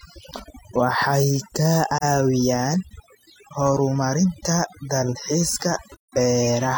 Waxay ka caawiyaan horumarinta dalxiiska beeraha.